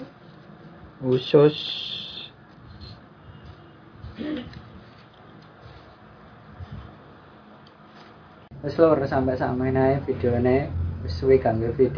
Usus. lur sampai-sampai video videonya suwi kanggo